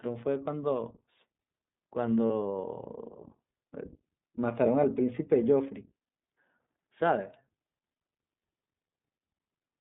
Thrones fue cuando, cuando eh, mataron al príncipe Joffrey, ¿sabes?